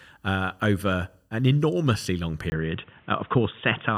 uh, over an enormously long period. Uh, of course, set